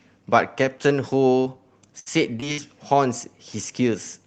but Captain Ho said these hones his skills